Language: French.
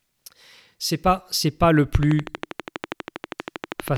C'est pas c'est pas le plus